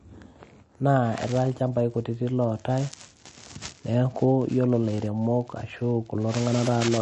naa etaa ilchambai kutitik lootay neeku yiolo ilairemok ashu kulo tung'anak taata